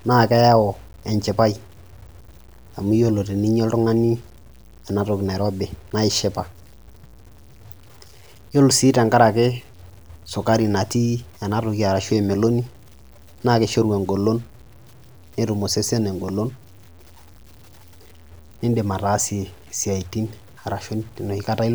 naake eyau enchipai amu iyiolo teninya oltung'ani ena toki nairobi naye ishipa. Iyiolo sii tenkaraki sukari natii ena toki anashe emeloni naake ishoru eng'olon netum osesen eng'olon niindim ataasie isiaitin arashu enoshi kata